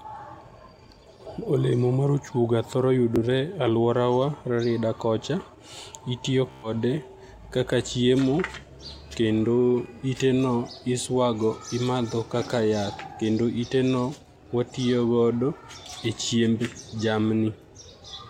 Olemo mar ochuoga thoro ga yudore e alworawa Rarieda kocha. Itiyo kode kaka chiemo, kendo ite no iswago, imadho kaka yath. Kendo ite no watiyo godo e chiemb jamni.